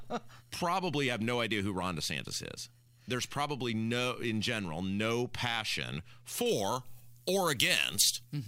probably have no idea who Ron DeSantis is. There's probably no, in general, no passion for or against